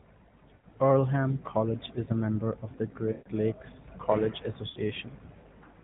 Earlham College is a member of the Great Lakes Colleges Association.